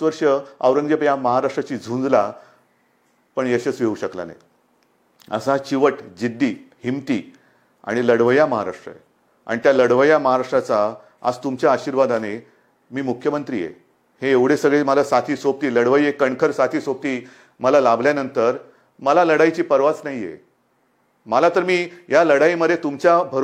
वर्ष औरंगजेब या महाराष्ट्राची झुंजला पण यशस्वी होऊ शकला नाही असा चिवट जिद्दी हिमती आणि लढवया महाराष्ट्र आहे आणि त्या लढवया महाराष्ट्राचा आज तुमच्या आशीर्वादाने मी मुख्यमंत्री आहे हे एवढे सगळे मला साथी सोपती लढवई कणखर साथी सोपती मला लाभल्यानंतर मला लढाईची परवाच नाही आहे मला तर मी या लढाईमध्ये तुमच्या